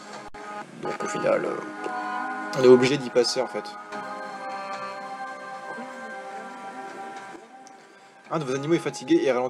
donc au final... Euh, on est obligé d'y passer en fait. Un de vos animaux est fatigué et ralentit